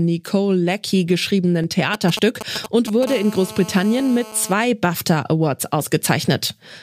Nicole Lackey geschriebenen Theaterstück und wurde in Großbritannien mit zwei BAFTA Awards ausgezeichnet.